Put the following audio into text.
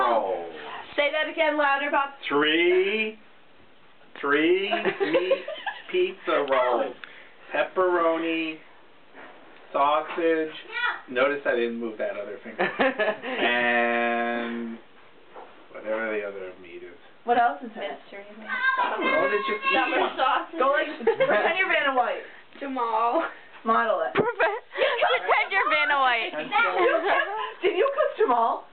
roll. Say that again louder, Bob. Three, three meat pizza rolls, pepperoni, sausage. No. Notice I didn't move that other finger. and whatever the other meat is. What else is mystery? I don't Summer sausage. Go like pretend you're Vanna White. Jamal. Model it. pretend you're Vanna White. Did you cook Jamal?